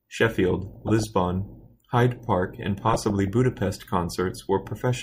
Sheffield, Lisbon, Hyde Park and possibly Budapest concerts were professionally